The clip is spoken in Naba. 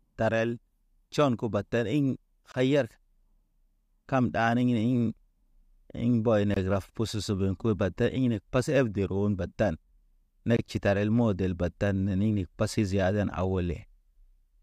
Tarel ha tʃɔn ke batan ḛŋ hayark kam ɗa neg ini ḭ, iŋ mbɔy ne graf pe sese koye batan ine pase ef ron mbatan nekib. Kitarel model batan na ninig pad pasi ziadana. A wole